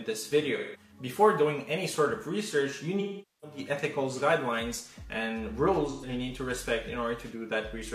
this video. Before doing any sort of research, you need the ethical guidelines and rules you need to respect in order to do that research